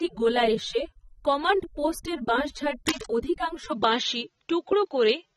গোলা এসে কমান্ডপোস্টের বাঁশঝাড়টির অধিকাংশ বাঁশই টুকরো করে